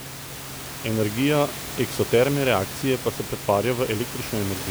Energija eksotermne reakcije pa se pretvarja v električno energijo.